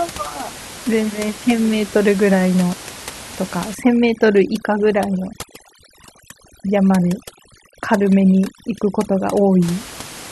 は全然1000メートルぐらいのとか、1000メートル以下ぐらいの山で軽めに行くことが多い。